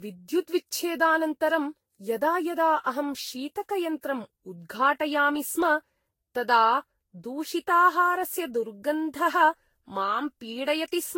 विद्युद्विच्छेदानन्तरं यदा यदा अहं शीतकयन्त्रम् उद्घाटयामि स्म, तदा दूषिताहारस्य दुर्गन्धः मां पीडयति स्म।